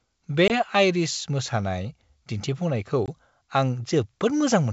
बे आइरिश मोसानाय दिन्थिफुंनायखौ आं जोबोद मोजां